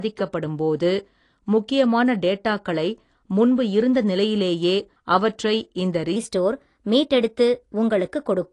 பாதிக்கப்படும் போது முக்கியமான டேட்டாக்களை முன்பு இருந்த நிலையிலேயே அவற்றை இந்த ரீஸ்டோர் மீட்டெடுத்து உங்களுக்குக் கொடுக்கும்.